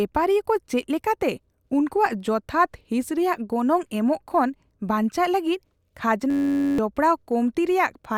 ᱵᱮᱯᱟᱨᱤᱭᱟᱹ ᱠᱚ ᱪᱮᱫ ᱞᱮᱠᱟᱛᱮ ᱩᱱᱠᱩᱭᱟᱜ ᱡᱚᱛᱷᱟᱛ ᱦᱤᱸᱥ ᱨᱮᱭᱟᱜ ᱜᱚᱱᱚᱝ ᱮᱢᱚᱜ ᱠᱷᱚᱱ ᱵᱟᱧᱪᱟᱜ ᱞᱟᱹᱜᱤᱫ ᱠᱷᱟᱡᱱᱟ ᱡᱚᱯᱲᱟᱣ ᱠᱚᱢᱛᱤ ᱨᱮᱭᱟᱜ